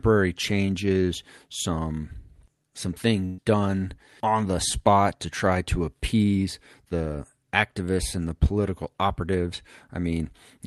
temporary changes, some some things done on the spot to try to appease the activists and the political operatives. I mean,